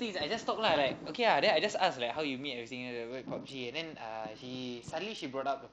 thing is that I just talk lah like okay ah then I just ask like how you meet everything then after that PUB-G and then uh she suddenly she brought up the